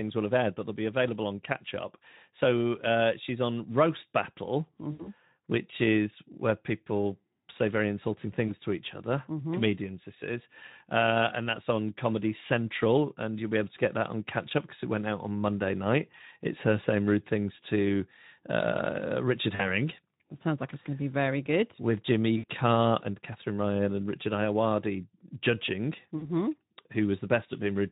things will have aired, but they'll be available on catch up. So uh, she's on Roast Battle, mm-hmm. which is where people say very insulting things to each other. Mm-hmm. Comedians, this is, uh, and that's on Comedy Central, and you'll be able to get that on catch up because it went out on Monday night. It's her saying rude things to uh, Richard Herring. That sounds like it's going to be very good. With Jimmy Carr and Katherine Ryan and Richard Ayoade judging. Mm-hmm. Who was the best at being rude